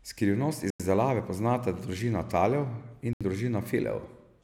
Skrivnost izdelave poznata družina Talev in družina Filev.